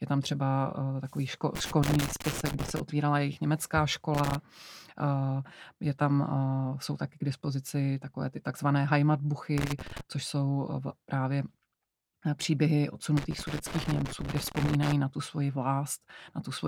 je tam třeba uh, takový ško, školní spisek, když se otvírala jejich německá škola, uh, je tam, uh, jsou taky k dispozici takové ty takzvané Heimatbuchy, což jsou uh, právě příběhy odsunutých sudeckých Němců, kde vzpomínají na tu svoji vlast, na tu svoji